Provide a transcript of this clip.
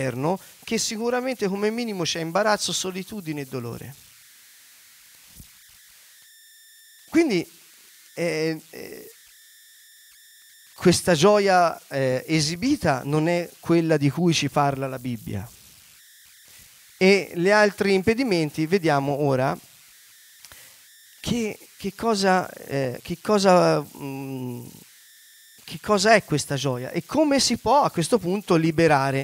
interno che sicuramente come minimo c'è imbarazzo, solitudine e dolore. Quindi eh, eh, questa gioia eh, esibita non è quella di cui ci parla la Bibbia. E gli altri impedimenti vediamo ora che, che, cosa, eh, che, cosa, mh, mm, che, cosa, è questa gioia e come si può a questo punto liberare.